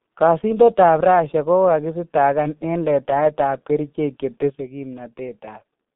Kaasintetab Russia kokakistakaan en letaetab kericheek chetese kimnatetab